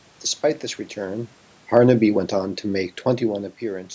Despite this return, Parnaby went on to make twenty-one appearance